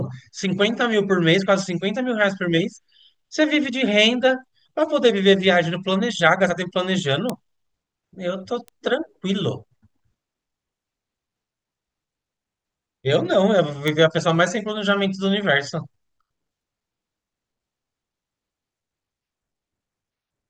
cinquenta mil por mês, quase 50 mil reais por mês. Você vive de renda para poder viver viagem no planejar, gastar tempo planejando. Eu tô tranquilo. Eu não, eu vou viver a pessoa mais sem planejamento do universo.